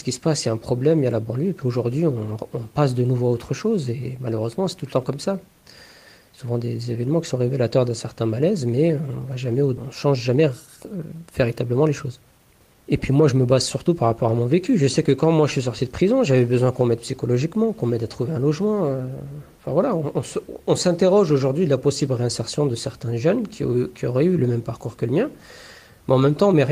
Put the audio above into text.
qui se passe Il y a un problème, il y a la banlieue. Et puis aujourd'hui, on, passe de nouveau à autre chose. Et malheureusement, c'est tout le temps comme ça souvent des événements qui sont révélateurs d'un certain malaise, mais on va jamais au-delà change jamais euh, véritablement les choses. Et puis moi, je me base surtout par rapport à mon vécu. Je sais que quand moi je suis sorti de prison, j'avais besoin qu'on m'aide psychologiquement, qu'on m'aide à trouver un logement. Euh, enfin voilà, on, s'interroge aujourd'hui de la possible réinsertion de certains jeunes qui, auraient eu le même parcours que le mien, mais en même temps, on met rien